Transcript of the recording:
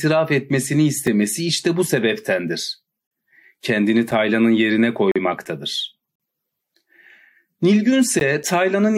itiraf etmesini istemesi işte bu sebeptendir. Kendini Taylan'ın yerine koymaktadır. Nilgün ise Taylan'ın